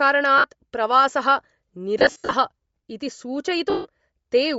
कारणात् प्रवासः निरस्तः इति सूचयितुं ते